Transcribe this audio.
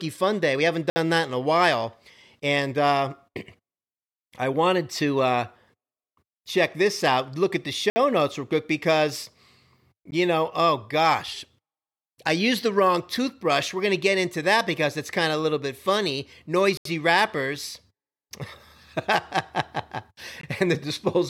Fun Day. We haven't done that in a while. And uh, I wanted to uh, check this out, look at the show notes real quick because, you know, oh gosh, I used the wrong toothbrush. We're going to get into that because it's kind of a little bit funny. Noisy rappers. and the disposal